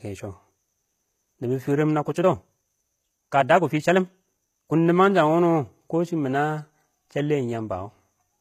yeki sho. nɪbɪ firim na kutchibɔ kə daa kʊ fan shellim kum nimang shang wuni wo, kʊ shɪ mɪna sha leem yamba wo,